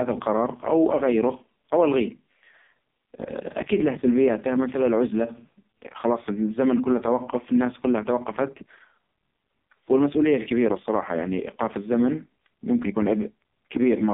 هذا القرار أو اغيره او الغيه اكيد له سلبياته مثلا العزلة خلاص الزمن كله توقف الناس كلها توقفت. والمسؤولية الكبيرة الصراحة يعني ايقاف الزمن ممكن يكون عبء كبير